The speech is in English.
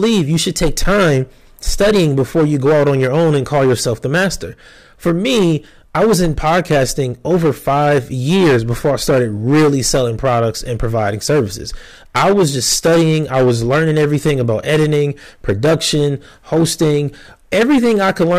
believe you should take time studying before you go out on your own and call yourself the master. For me, I was in podcasting over five years before I started really selling products and providing services. I was just studying, I was learning everything about editing, production, hosting, everything I could learn